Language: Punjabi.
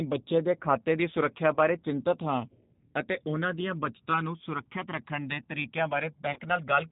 ਬੱਚੇ ਦੇ ਖਾਤੇ ਦੀ ਸੁਰੱਖਿਆ ਬਾਰੇ ਚਿੰਤਤ ਹਾਂ ਅਤੇ ਉਹਨਾਂ ਦੀਆਂ ਬੱਚਤਾਂ ਨੂੰ ਸੁਰੱਖਿਅਤ ਰੱਖਣ ਦੇ ਤਰੀਕਿਆਂ ਬਾਰੇ ਬੈਂਕ ਨਾਲ ਗੱਲ